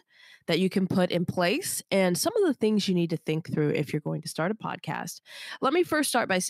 that you can put in place and some of the things you need to think through if you're going to start a podcast. Let me first start by